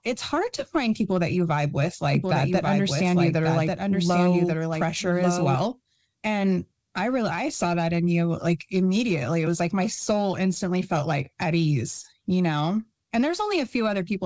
it's hard to find people that you vibe with like that, that understand you, that are like low pressure as well. And I really I saw that in you like immediately. It was like my soul instantly felt like at ease, you know? And there's only a few other people